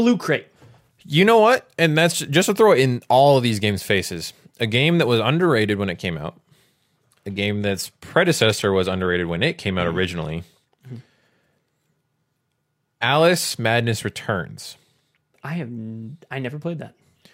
loot crate. You know what? And that's just to throw it in all of these games' faces. A game that was underrated when it came out, a game that's predecessor was underrated when it came out mm-hmm. originally Alice Madness Returns. I have n- I never played that.